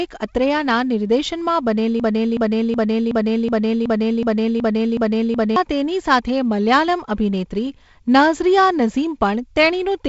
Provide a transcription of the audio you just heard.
અત્રેયાના નિર્દેશનમાં બનેલી જેમાં તેની સાથે મલયાલમ અભિનેત્રી નાઝરિયા નઝીમ પણ તેણીનું